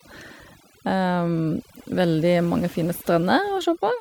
Veldig mange fine strender å se på.